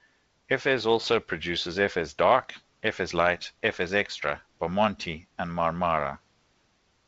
Efes also produces Efes Dark, Efes Light, Efes Extra, Bomonti and Marmara.